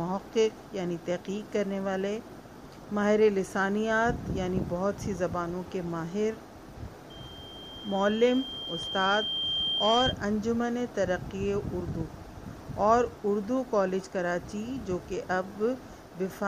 महक़ यानी तहकीक करने वाले माहिर लसानियात यानी बहुत सी ज़बानों के माहिर मौलम उस्ताद और अंजुमन तरक्की उर्दू और उर्दू कॉलेज कराची जो कि अब विफाकी